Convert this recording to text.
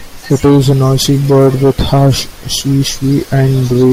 It is a noisy bird, with harsh "swee-swee" and